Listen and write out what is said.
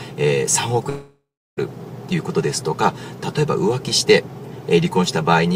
え3億るていうことですとか例えば浮気してえ離婚した場合に